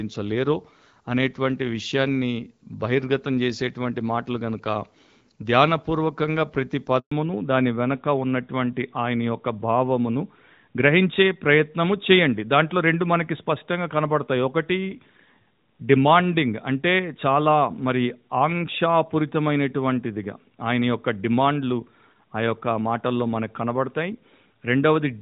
వెంబడించలేరో అనేటువంటి విషయాన్ని బహిర్గతం చేసేటువంటి మాటలు గనుక ధ్యానపూర్వకంగా ప్రతి పదమును దాని వెనక ఉన్నటువంటి ఆయన యొక్క భావమును గ్రహించే ప్రయత్నము చేయండి దాంట్లో రెండు మనకి స్పష్టంగా కనబడతాయి ఒకటి డిమాండింగ్ అంటే చాలా మరి ఆంక్షాపూరితమైనటువంటిదిగా ఆయన యొక్క డిమాండ్లు ఆ యొక్క మాటల్లో మనకు కనబడతాయి రెండవది